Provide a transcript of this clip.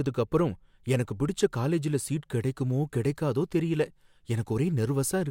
முடிச்சதுக்கு அப்புறம் எனக்கு பிடிச்ச காலேஜ்ல சீட் கிடைக்குமோ கிடைக்காதோ தெரியல, எனக்கு ஒரே நெர்வஸா